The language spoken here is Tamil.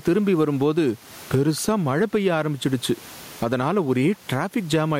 திரும்பி வரும்போது பெருசா மழை பெய்ய ஆரம்பிச்சுடுச்சு அதனால ஒரே டிராபிக் ஜாம்